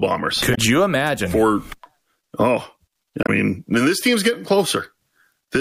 Bombers. Could you imagine? For oh, I mean, and this team's getting closer.